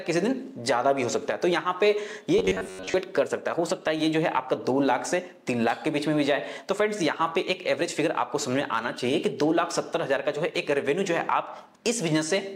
है किसी दिन ज़्यादा भी हो सकता है तो यहाँ पे ये जो है फ्लक्चुएट कर सकता सकता है हो सकता है ये जो है आपका दो लाख से तीन लाख के बीच में भी जाए तो फ्रेंड्स यहाँ पे एक एवरेज फिगर आपको समझ में आना चाहिए कि दो लाख सत्तर हज़ार का जो है एक रेवेन्यू जो है आप इस बिजनेस से